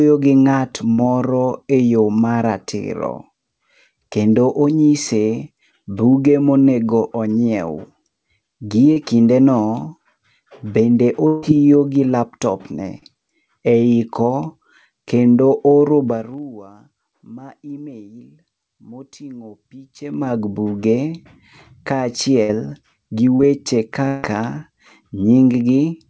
gi ng'at moro eyoo maratiro. Kendo onyise buge monego onyiew. Gi ekindeno, bende otiyo gi laptop ne eiko, kendo oro barua mar email moting'o piche mag buge kaachiel gi weche kaka nying gi,